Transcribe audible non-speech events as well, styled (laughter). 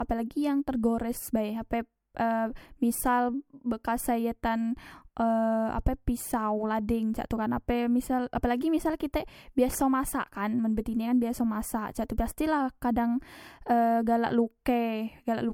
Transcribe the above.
ape lagi yang tergores bae ape e misal bekas sayetan e ape pisau ladeng cak tu kan ape misal apelagi misal kitek biaso masak kan men betine kan biaso masak cak tu mestilah kadang e (hesitation) e galak luke galak